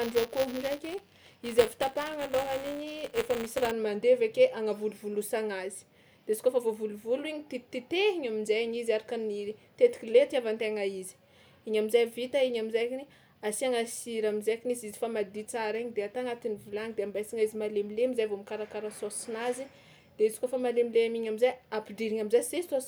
mahandro akôho ndraiky izy avy tapahagna lôhany igny efa misy rano mandevy ake agnavolovolosagna azy de izy kaofa voavolovolo igny titititehigna amin-jainy izy araka ny tetika le itiavan-tegna izy, igny am'zay vita igny am'zay zany asiagna sira am'zaikiny izy fa madio tsara igny de ata agnatin'ny vilagny de ambesagna izy malemilemy zay vao mikarakara saosinazy de izy kaofa malemilemy igny am'zay, ampidirigna am'zay zay saosy